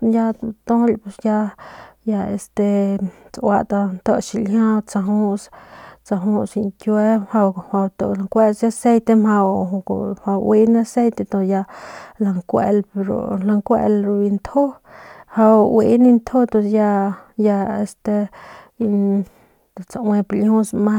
matujuly pus ya este tsauat nda ti xiljia tsajuts biu ñkiue mjau mjau tsakuets aceite mjau uin aceite tu ya lankuelp lankuel biu nju mjau uin nju y ya ya este tsauip ljius